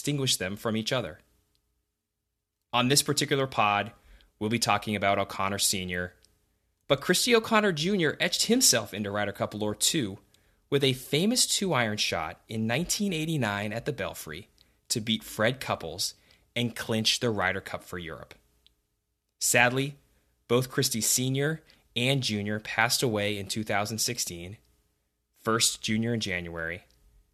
distinguish them from each other. On this particular pod, we'll be talking about O'Connor Sr., but Christy O'Connor Jr. etched himself into Ryder Cup lore too with a famous two iron shot in 1989 at the Belfry to beat Fred Couples and clinch the Ryder Cup for Europe. Sadly, both Christy Sr. and Jr. passed away in 2016, First Jr. in January,